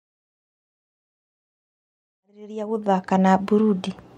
Gĩkundi kĩa athaki Ũganda nĩmareharĩria gũthaka na Burundi